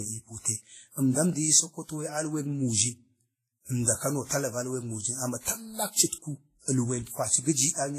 ii pute. əmdamdi ii sakkwato yi alwen mujin, əmdak kano tala valwen mujin amma tala tallakcitku əlwen, kwaci gə jii danyaye